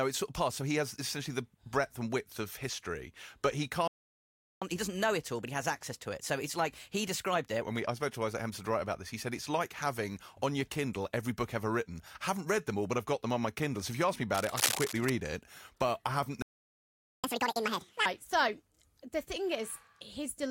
it's sort of past. So he has essentially the breadth and width of history, but he can't. He doesn't know it all, but he has access to it. So it's like he described it when we. I spoke to Isaac Hempstead Wright about this. He said it's like having on your Kindle every book ever written. haven't read them all, but I've got them on my Kindle. So if you ask me about it, I can quickly read it, but I haven't necessarily got it in my head. right. So the thing is, his